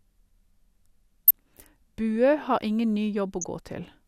Buø har ingen ny jobb å gå til.